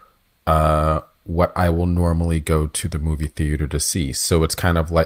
uh, what I will normally go to the movie theater to see. So it's kind of like